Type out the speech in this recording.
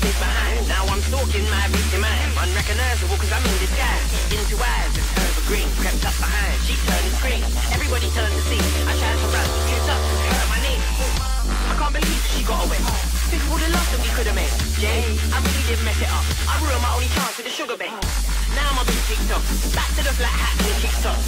big behind Now I'm stalking my victim I'm unrecognizable cause I'm in disguise Into eyes as herb green Crept up behind, she turned and screamed Everybody turned to see I tried to run, kicked up and hurt my knee I can't believe she got away Think all the love that we could have made Jay, I really did mess it up I ruined my only chance with a sugar bait Now I'm a bit ticked off Back to the flat hat and kicks off